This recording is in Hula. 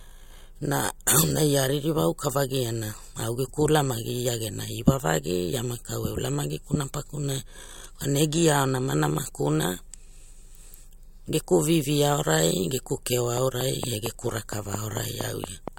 na auna ia a ririwa auka vagiana au geku ulamagi ia genai iwavagi ia maka au e ulamagi kuna pakunai kwalana e gia au namanama kuna geku vivi aorai geku keo aorai e geku rakava aorai